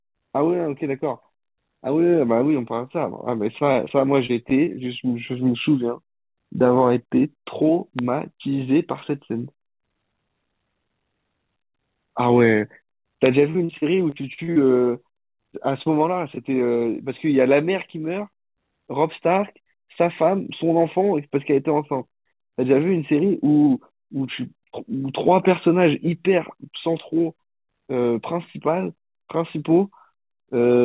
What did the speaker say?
ah ouais, ok, d'accord. Ah oui, oui, bah oui, on parle de ça. Ah, mais ça, ça, moi, j'ai été, je, je me souviens d'avoir été traumatisé par cette scène. Ah ouais, t'as déjà vu une série où tu tues euh, à ce moment-là, c'était euh, parce qu'il y a la mère qui meurt Rob Stark, sa femme, son enfant, et parce qu'elle était enceinte. T'as déjà vu une série où, où, tu- où trois personnages hyper centraux, euh, principal- principaux,